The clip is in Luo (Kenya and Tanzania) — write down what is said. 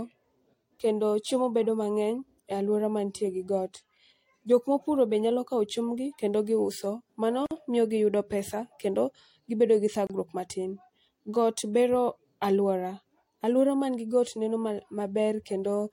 kendo chiemo bedo mang'eny e alwora mantie gi got. Jokmo puro be nyalo kawo chiembgi kendo giuso, mano miyo giyudo pesa kendo gibedo gi thagruok matin. Got bero alwora, alwora man gi got neno maler kendo